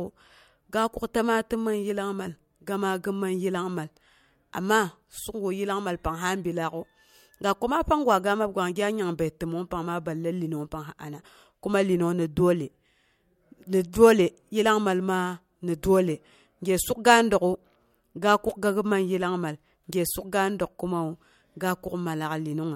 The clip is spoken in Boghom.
ga kuk tamaa tɨman yillangmal ga maa gi man yillangmal. Amma e sukgu yillangmal pang ha bilaak'u da ko maa pang gwa maba ko panginu kang gya nyangbəi təmong pangma balle lyenong pang ana, kuma yenong ni dole, yillangmal maa ni dole, bye suk ga dək'u ga kukga giman yillang mal, gyesuk ga dək kumawu ga kuk mallaak lyenongnga